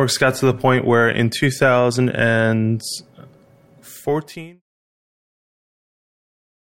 got to the point where in 2014, 2013, sometime in there,